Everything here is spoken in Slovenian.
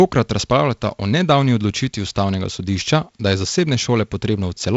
Tokrat razpravljata o nedavni odločitvi ustavnega sodišča, da je zasebne šole potrebno v